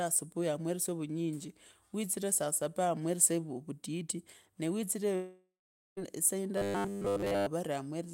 asibui amweresye vunyinji, wiitsire saa saba amweresye uwititu, nee wiitsire saa indala angolove yao vare amweresye